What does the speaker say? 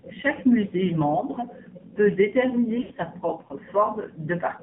Chaque musée membre peut déterminer sa propre forme de